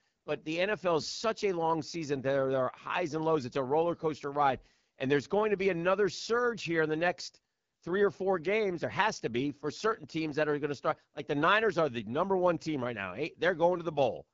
But the NFL is such a long season. There, there are highs and lows. It's a roller coaster ride. And there's going to be another surge here in the next three or four games. There has to be for certain teams that are going to start. Like the Niners are the number one team right now. they eh? they're going to the bowl,